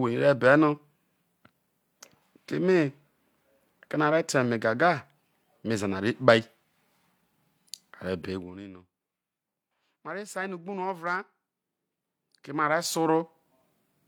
rai rebe no, keme eke̱ no̱ a re̱ ta e̱me gaga emezae na re kpai a re be̱ ewurai no ma re sai no ugbunu o̱vra keme are̱ soro